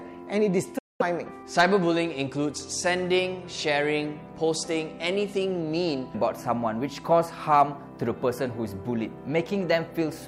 and it is still climbing. Cyberbullying includes sending, sharing, posting anything mean about someone which cause harm to the person who is bullied, making them feel